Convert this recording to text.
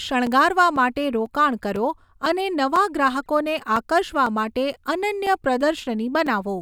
શણગારવા માટે રોકાણ કરો અને નવા ગ્રાહકોને આકર્ષવા માટે અનન્ય પ્રદર્શની બનાવો.